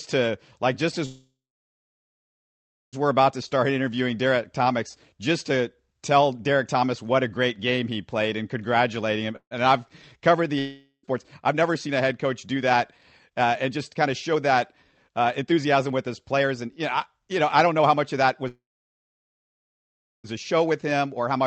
to like just as we're about to start interviewing Derrick Thomas, just to tell Derrick Thomas what a great game he played and congratulating him. And I've covered the sports. I've never seen a head coach do that uh, and just kind of show that uh, enthusiasm with his players. And you know, I, you know, I don't know how much of that was a show with him or how much